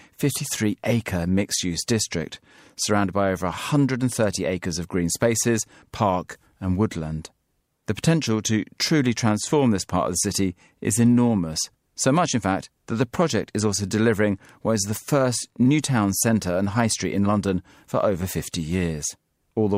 53 acre mixed use district, surrounded by over 130 acres of green spaces, park, and woodland. The potential to truly transform this part of the city is enormous, so much, in fact, that the project is also delivering what is the first new town centre and high street in London for over 50 years. All the